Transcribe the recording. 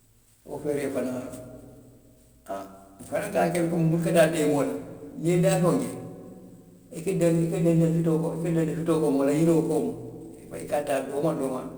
Wo feeree fanaŋ, a, nfanaŋ ka a ke le ko. Nbuka taa deemoo la, niŋ i ye daafeŋo je. i ka deŋ, i ka dende le fitoo koto, ika dende fitoo koomaa, walla yiroo koomaa, i ka taa doomaw doomaŋ.